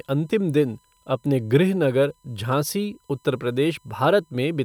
अंतिम दिन अपने गृह नगर झांसी, उत्तर प्रदेश, भारत में